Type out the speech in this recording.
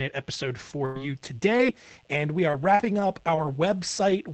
Minute episode for you today. And we are wrapping up our website